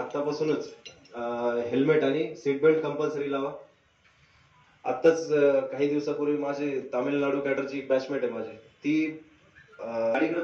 आतापासूनच हेल्मेट आणि seat belt compulsory लावा आत्ताच काही दिवसापूर्वी माझे तामिळनाडू कॅटरची बॅचमेट आहे माझी ती गाडीकडे